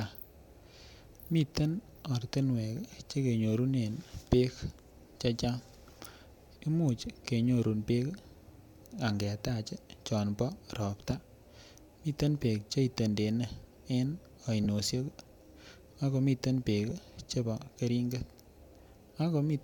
kaa miten ortinwek chekenyorunen beek checho imuch kenyorune beek angetach chon bo ropta miten beek cheitendene en oinoshek akomiten beek chebo keringet ako miten